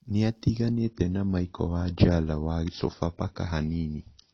Nĩatiganĩte na Michael wanjala wa Sofa paka hanini